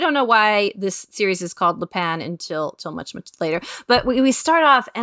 don't know why this series is called Lupin until till much much later. But we, we start off,